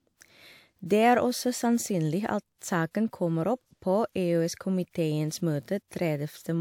Det er også sannsynlig at saken kommer opp på EØS-komiteens møte 30.